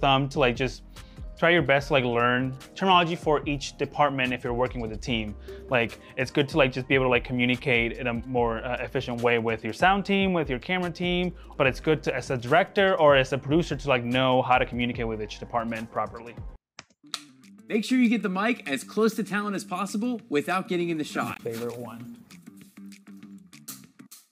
thumb to like just try your best to like learn terminology for each department if you're working with a team. Like it's good to like just be able to like communicate in a more uh, efficient way with your sound team, with your camera team, but it's good to as a director or as a producer to like know how to communicate with each department properly. Make sure you get the mic as close to talent as possible without getting in the shot. Favorite one.